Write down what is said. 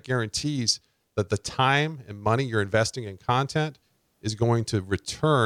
guarantees that the time and money you're investing in content is going to return